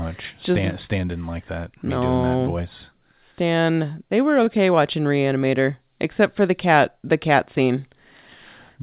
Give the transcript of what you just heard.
much. Just, Stand, standing like that, me no. doing that voice. Stan, they were okay watching Reanimator, except for the cat, the cat scene.